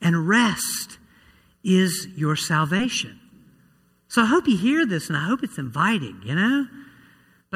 and rest is your salvation. So I hope you hear this and I hope it's inviting, you know? But